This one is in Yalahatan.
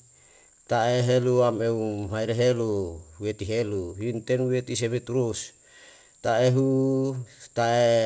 ta'e heru am eu umhaere helu wetihelu hintenumete seme turus, ta'ehu tae